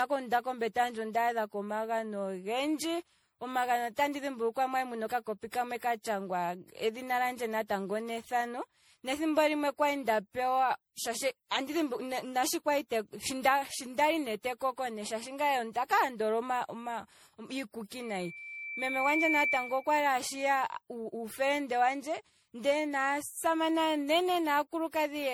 mondunda pombete handje ondaadhapo omagano ogendji, omagano otandi dhimbulukwa mwali muna oka kopi kamwe katshangwa edhina landje natango nethano, nethimbo limwe kwali nda pewa, shi- shikwali shi ngaye ne tekoko ne, shaashi ngaye okwali ndi hole iikuki nayi, memegwandje natango okwali ashiya uufelende wandje, ndele naasamane aanene naakulukadhi